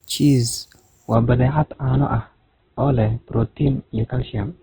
Cheese: Waa badeecad caano ah oo leh borotiin iyo kaalshiyam.